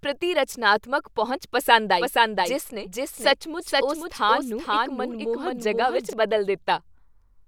ਪ੍ਰਤੀ ਰਚਨਾਤਮਕ ਪਹੁੰਚ ਪਸੰਦ ਆਈ, ਜਿਸ ਨੇ ਸੱਚਮੁੱਚ ਉਸ ਸਥਾਨ ਨੂੰ ਇੱਕ ਮਨਮੋਹਕ ਜਗ੍ਹਾ ਵਿੱਚ ਬਦਲ ਦਿੱਤਾ।